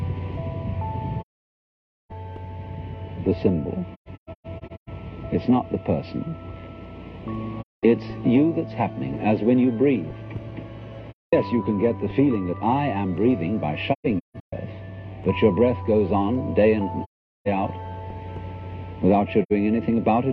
the symbol. It's not the person. It's you that's happening, as when you breathe. Yes, you can get the feeling that I am breathing by shoving your breath, but your breath goes on day in out without your doing anything about it